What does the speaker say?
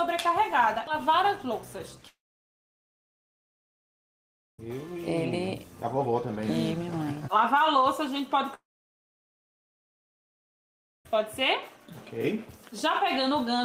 sobrecarregada. Lavar as louças. Eu e Ele... a vovó também. E minha mãe. Lavar a louça, a gente pode Pode ser? Ok. Já pegando o gancho